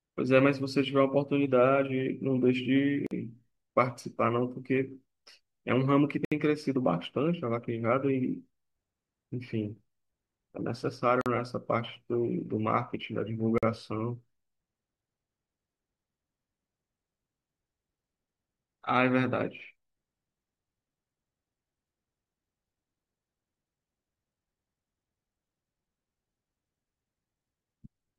Pois é, mas se você tiver a oportunidade, não deixe de participar, não, porque é um ramo que tem crescido bastante, a vaquejada, e, enfim. É necessário nessa parte do, do marketing, da divulgação. Ah, é verdade.